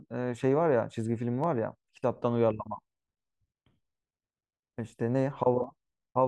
e, şey var ya. Çizgi filmi var ya. Kitaptan uyarlama. İşte ne? Hava.